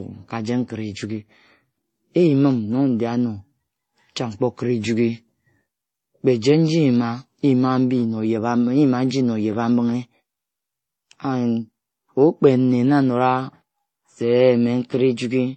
ka jen nkhira ejugi. Eyinm nong indi ano chang nkpo khit ejugi. Kpe jen nji nyima. nyima mbi na oyeb. nyima nji na oyebambinghe. And ebhu kpe nne na anora se-eh mme nkhit ejigi.